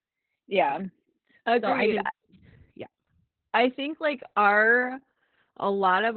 yeah Agreed. So I think, yeah i think like our a lot of